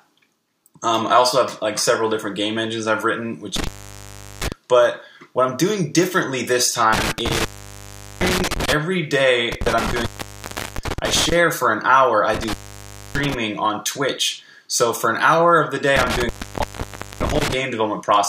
Um, I also have like several different game engines I've written, which But what I'm doing differently this time every day share for an hour. I streaming on Twitch so for an hour of the day, game development process.